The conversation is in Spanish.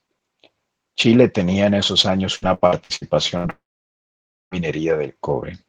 Chile tenía en esos años una participación minería del cobre.